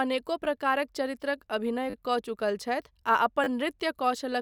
अनेको प्रकारक चरित्रक अभिनय कऽ चुकल छथि आ अपन नृत्य कौशलक